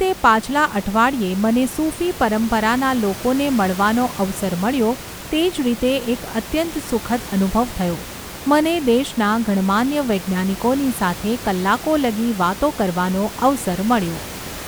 પાછલા અઠવાડિયે મને સૂફી પરંપરાના લોકોને મળવાનો અવસર મળ્યો તે જ રીતે એક અત્યંત સુખદ અનુભવ થયો, મને દેશના ગણમાન્ય વૈજ્ઞાનિકોની સાથે કલાકો લગી વાતો કરવાનો અવસર મળ્યો.